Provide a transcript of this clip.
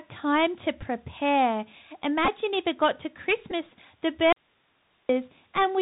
time to prepare. Imagine if it got to Christmas, the birth Jesus, and we